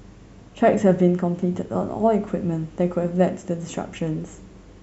checks have been completed on all equipment that could have led to the